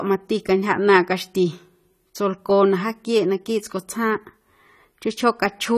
mati cantyja ꞌnaaⁿꞌ caxti tscolcoo na jaaquieeꞌ naquiiꞌ tscotsjaaⁿꞌ chjoo chjoo cachjuu